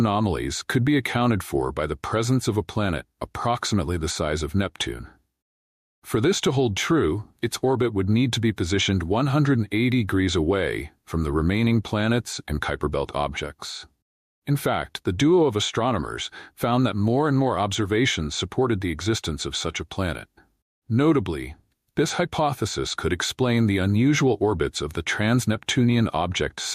anomalies could be accounted for by the presence of a planet approximately the size of Neptune. For this to hold true, its orbit would need to be positioned 180 degrees away from the remaining planets and Kuiper Belt objects. In fact, the duo of astronomers found that more and more observations supported the existence of such a planet. Notably, this hypothesis could explain the unusual orbits of the trans-Neptunian object